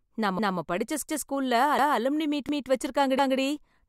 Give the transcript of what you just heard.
நம்ம படிச்ச ஸ்கூல்ல அலும்னி மீட் வச்சிருக்காங்கடி,